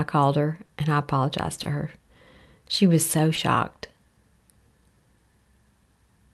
called her and I apologized to her. She was so shocked.